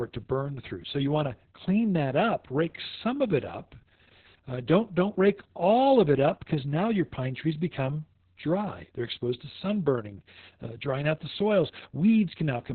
it to burn through. So you want to clean that up, rake some of it up. Uh, don't don't rake all of it up because now your pine trees become dry. They're exposed to sunburning, uh, drying out the soils. Weeds can now